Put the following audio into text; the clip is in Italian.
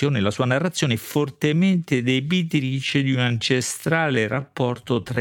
la sua narrazione è fortemente debitrice di un ancestrale rapporto tra